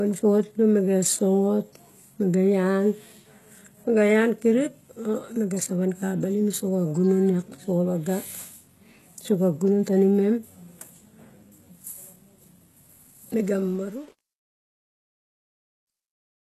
van uso xatlu miga sosongot mi ga ian, miga ian kirip, miga sa van ka balin, iak uso xa gunon lak, uso xa vaga, uso xa gunon tanimem, miga momoru, di ga sa ribe